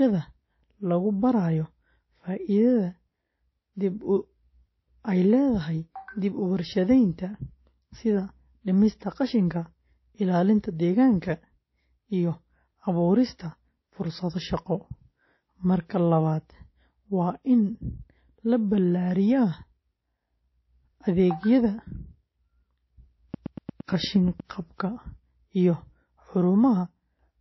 lagu barayo faa’iidada dib u warshadaynta, sida dhimista qashinka, ilaalinta deegaanka, iyo abuurista fursado shaqo. Marka labaad, waa in la ballaariyaa adeegyada qashin-qaadka iyo xarumaha